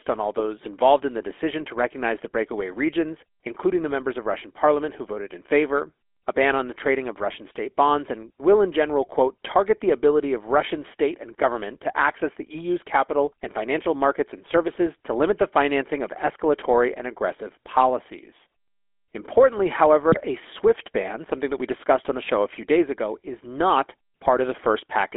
on all those involved in the decision to recognize the breakaway regions, including the members of Russian parliament who voted in favor, a ban on the trading of Russian state bonds, and will in general, quote, target the ability of Russian state and government to access the EU's capital and financial markets and services to limit the financing of escalatory and aggressive policies. Importantly, however, a swift ban, something that we discussed on the show a few days ago, is not part of the first package